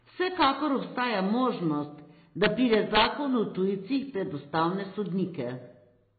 Vsekakor obstaja možnost, da pride zakon o tujcih pred ustavne sodnike.